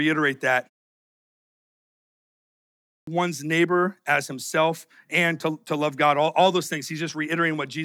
reiterate that one's neighbor as himself and to, to love God all, all those things he's just reiterating what